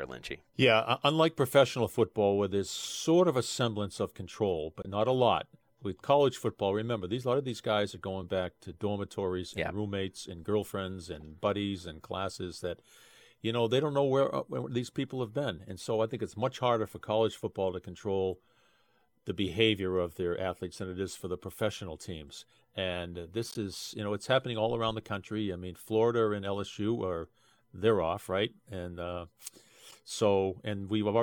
Lynchy. Yeah. Uh, unlike professional football, where there's sort of a semblance of control, but not a lot with college football, remember these a lot of these guys are going back to dormitories and yeah. roommates and girlfriends and buddies and classes that you know they don't know where, uh, where, these people have been, and so I think it's much harder for college football to control the behavior of their athletes than it is for the professional teams. And this is you know it's happening all around the country. I mean, Florida and LSU are they're off right, and uh, so, and we've already